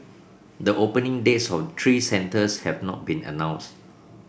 the opening dates of the three centres have not been announced